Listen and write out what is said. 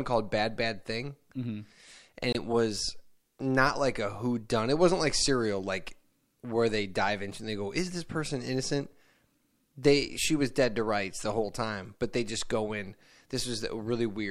called Bad Bad Thing, mm-hmm. and it was not like a who done. It wasn't like serial, like where they dive into and they go, "Is this person innocent?" They she was dead to rights the whole time, but they just go in. This was a really weird